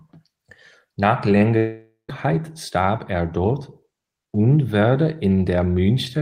Nach längerer Krankheit starb er dort und wurde in der Münsterkirche